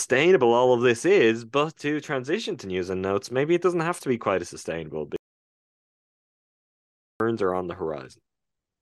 sustainable all of this is, but to transition to news and notes, maybe it doesn't have to be quite as sustainable returns are on the horizon.